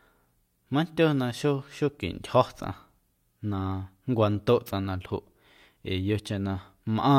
mandyo na xo xoquintyjo̱ tsꞌaⁿ na nncwandoꞌ tsꞌaⁿ na ljoꞌ ee yocheⁿ na